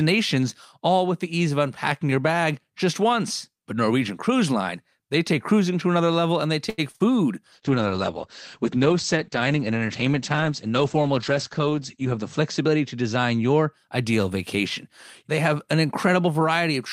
destinations, all with the ease of unpacking your bag just once. But Norwegian Cruise Line they take cruising to another level and they take food to another level. With no set dining and entertainment times and no formal dress codes, you have the flexibility to design your ideal vacation. They have an incredible variety of